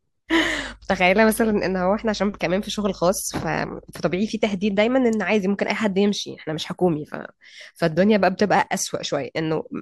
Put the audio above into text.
تخيلي مثلا ان هو احنا عشان كمان في شغل خاص ف... فطبيعي في تهديد دايما ان عادي ممكن اي حد يمشي احنا مش حكومي ف... فالدنيا بقى بتبقى اسوأ شويه انه